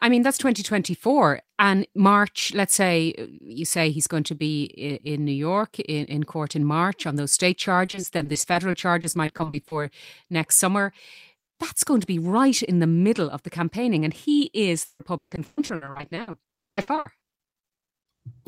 I mean, that's 2024. And March, let's say you say he's going to be in New York in, in court in March on those state charges, then these federal charges might come before next summer. That's going to be right in the middle of the campaigning. And he is the Republican frontrunner right now, by far.